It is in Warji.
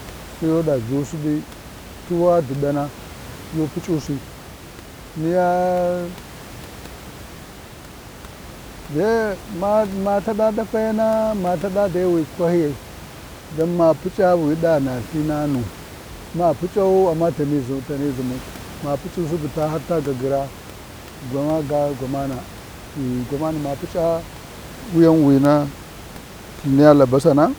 Sai yuɗa Vyusi ɗi, tuna diɗina, yu puc’usi, niya de ma Lthaɗa ɗafayana ma Lthaɗa dai wi kwahyiyai, don ma puc’a wi Lthaɗa dai wi dava na Lthinu, ma puc’au, amma tani zumu, ma pucu'su bu har ta guiraa gwama ga gwamanghi gwamani ma puc’a wuyan wine Lthin niya albasana.